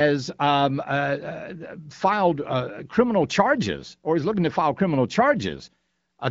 has um, uh, uh, filed uh, criminal charges or is looking to file criminal charges